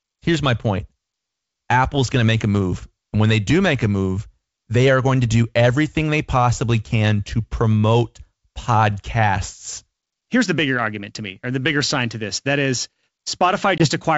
Here's my point Apple's going to make a move. And when they do make a move, they are going to do everything they possibly can to promote podcasts. Here's the bigger argument to me, or the bigger sign to this. That is, Spotify just acquired